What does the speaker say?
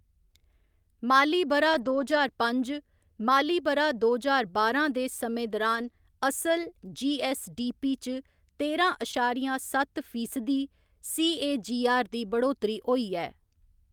माली ब'रा दो ज्हार पंज माली ब'रा दो ज्हार बारां दे समें दुरान असल जी.ऐस्स.डी.पी. च तेरां अशारिया सत्त फीसदी सी.ए.जी.आर. दी बढौतरी होई ऐ।